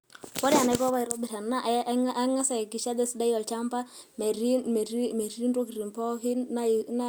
ore enaiko tenaitobir ena ang'as ayakikisha ajo keisidai olchampa, metii ntokitinpookin,